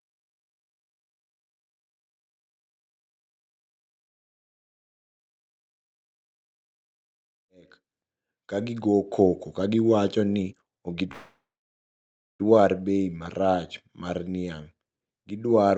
madwarore emomiyo giting'o oboke malo. Aneno ka chalni ginyawuoyo matek kagigo koko kagiwachoni okgidwar bei marach mar niang'. Gidwaro